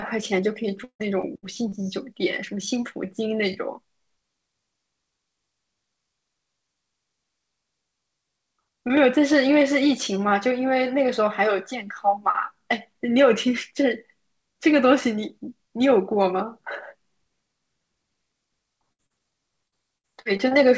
块钱就可以住那种五星级酒店，什么新葡京那种。没有，这是因为是疫情嘛，就因为那个时候还有健康码。哎，你有听这这个东西你你有过吗？对，就那个